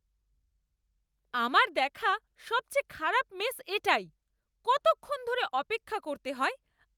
আমার দেখা সবচেয়ে খারাপ মেস এটাই। কতক্ষণ ধরে অপেক্ষা করতে হয়